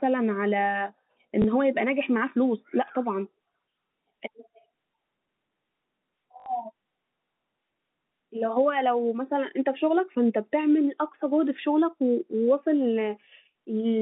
مثلا على ان هو يبقى ناجح معاه فلوس لا طبعا اللي هو لو مثلا انت في شغلك فانت بتعمل اقصى جهد في شغلك و- وواصل ل-